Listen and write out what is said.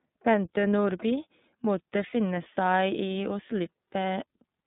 Bente Nordby måtte finne seg i å slippe